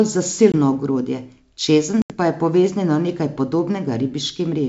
zasilno ogrodje, čezenj pa je poveznjeno nekaj podobnega ribiški